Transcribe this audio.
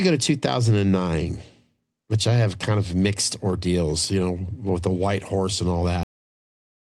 go to 2009, which I have kind of mixed ordeals, you know, with the white horse and all that.